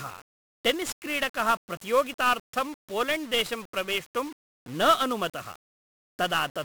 टेनिस्क्रीडकः प्रतियोगितार्थं पोलेण्ड्देशं प्रवेष्टुं न अनुमतः तदा